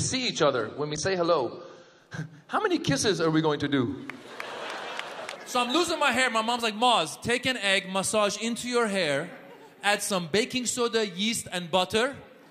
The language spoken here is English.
see each other, when we say hello, how many kisses are we going to do? So I'm losing my hair. My mom's like, Maz, take an egg, massage into your hair, add some baking soda, yeast, and butter,